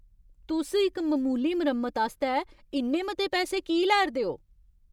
तुस इक ममूली मरम्मत आस्तै इन्ने मते पैसे की लै 'रदे ओ?